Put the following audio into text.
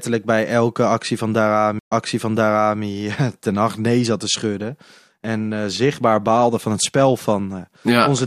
letterlijk bij elke actie van Darami eh, ten acht nee zat te schudden. En eh, zichtbaar baalde van het spel van eh, ja. onze